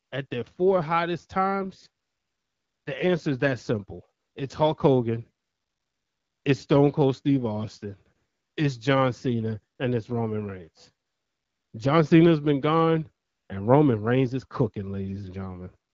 at their four hottest times, the answer is that simple. It's Hulk Hogan, it's Stone Cold Steve Austin, it's John Cena, and it's Roman Reigns. John Cena's been gone, and Roman Reigns is cooking, ladies and gentlemen.